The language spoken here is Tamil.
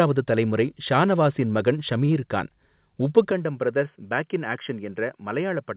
தலைமுறை ஷானவாஸின் மகன் Shameer Khan, Uppukandam brothers back in action என்ற மலையாள படத்தில்